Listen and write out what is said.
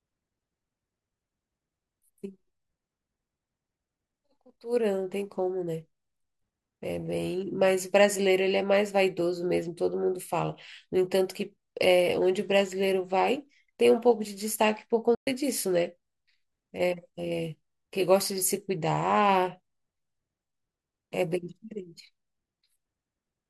Cultura, não tem como, né? É bem, mas o brasileiro ele é mais vaidoso mesmo, todo mundo fala. No entanto que é, onde o brasileiro vai, tem um pouco de destaque por conta disso, né? É, é, que gosta de se cuidar, é bem diferente.